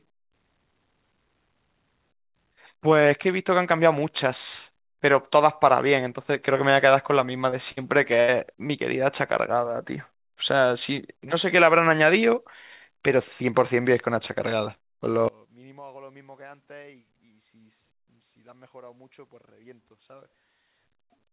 pues es que he visto que han cambiado muchas, pero todas para bien. Entonces creo que me voy a quedar con la misma de siempre, que es mi querida hacha cargada, tío. O sea, sí, no sé qué le habrán añadido. pero 100% vienes con hacha cargada. Con Lo mínimo hago lo mismo que antes y, y si, si la han mejorado mucho, pues reviento, ¿sabes?